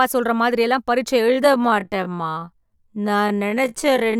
சொல்ற மாதிரியெல்லாம் பரிட்சை எழுதமாட்டேன்மா... நான் நெனச்ச